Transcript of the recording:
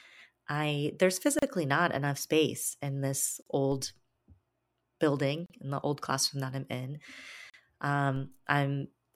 I there's physically not enough space in this old building in the old classroom that I'm in. Um, I'm